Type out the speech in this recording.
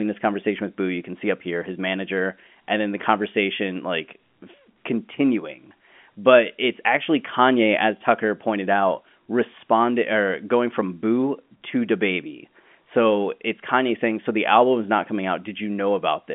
this conversation with Boo, you can see up here his manager, and then the conversation like f- continuing but it's actually Kanye, as Tucker pointed out, responding or going from Boo to the Baby. So it's Kanye saying, "So the album is not coming out. Did you know about